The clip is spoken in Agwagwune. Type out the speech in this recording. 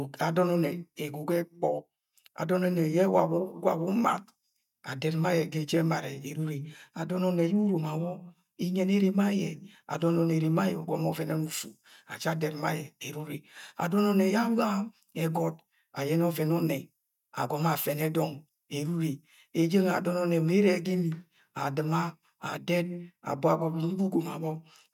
Adon onne egwu ga ekpo adon onne ye wawo umae adet maaye ga eje ẹmara eru ure. Adon ọnne uromo a awọ, iyẹnẹ yẹ ere ma aye adon ọnnẹ ere ma ayẹ ugọmọ ọvẹnẹ ufu wa aja adẹt ma ayẹ. Adọ ọnnẹ yẹ awa ẹgọt ayẹnẹ ọvẹn ọnnẹ agọmọ afẹnẹ dọng eru ure. Eje nwẹ adon ọnnẹ me ere yẹ ga imi adɨma, adẹt abo agọbe inuk ugom arọ